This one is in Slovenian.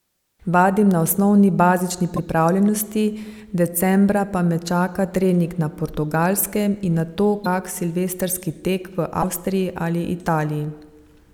Vadim na osnovni bazični pripravljenosti, decembra pa me čaka trening na Portugalskem in nato kak silvestrski tek v Avstriji ali Italiji.